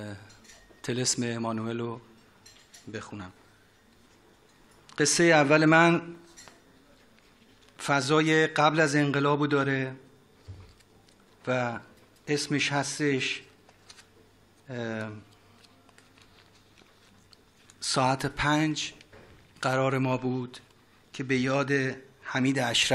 تلسم امانوئل رو بخونم قصه اول من فضای قبل از انقلابو داره و اسمش هستش ساعت پنج قرار ما بود که به یاد حمید اشرف